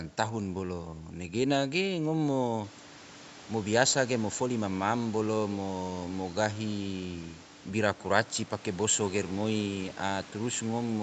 tahun bolo nagena ge, ngom mo biasa ge mo foli mam-mam bolo, mo gahi bira kuraci pake boso ge rimoi, a trus ngom